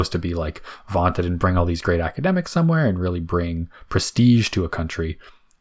to be like vaunted and bring all these great academics somewhere and really bring prestige to a country.